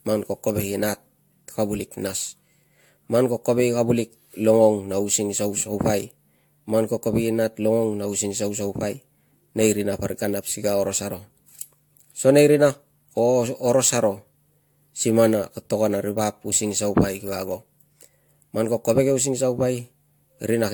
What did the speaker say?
man ko kovek i nat, kavulik nas, man ko kovek i kavulik longong na using sausaupai, man ko kovek i nat longong na using sausaupai nei rina parik ka nap si ka oros aro. So nei rina ko oros aro siman a ko tokon a ri vap using saupai kipo ago, man ko kovek i using saupai rina